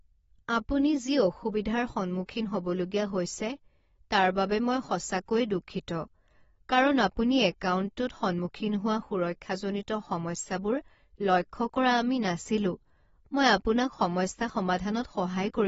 আপুনি যি অসুবিধাৰ সন্মুখীন হ'বলগীয়া হৈছে তাৰ বাবে মই সঁচাকৈয়ে দুঃখিত কাৰণ আপুনি একাউণ্টটোত সন্মুখীন হোৱা সুৰক্ষাজনিত সমস্যাবোৰ লক্ষ্য কৰা আমি নাছিলো। মই আপোনাক সমস্যা সমাধানত সহায়